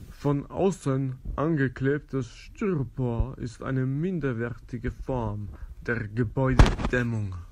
Von außen angeklebtes Styropor ist eine minderwertige Form der Gebäudedämmung.